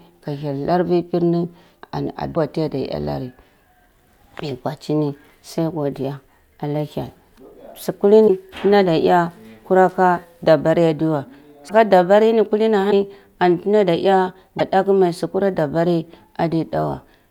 ka hyel na vi pir ni ani adua ti yada enar ri yi gwadichini sai godiya ala hyel su kolini nta nda da eh kwura ka dabari adewa saka dabari kwoni anti nda nda eh ana ka dabari mai su kwara ka dabari adeyi nda weh